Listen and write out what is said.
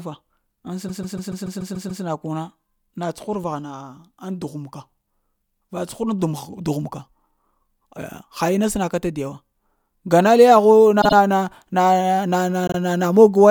ŋ sənakuna na tsuhura vaghana ŋdughum ka, va tsuhura ŋ dughu dughum ka ha ina sənaka ta dewo, ga nal yaghwo na-na nah-na-na-na na mog